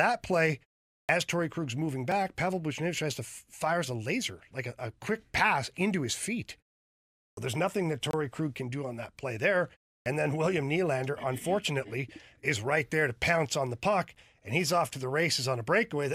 that play, as Torey Krug's moving back, Pavel Buchnevich tries to f- fires a laser, like a, a quick pass into his feet. Well, there's nothing that Torey Krug can do on that play there. And then William Nylander, unfortunately, is right there to pounce on the puck and he's off to the races on a breakaway. Then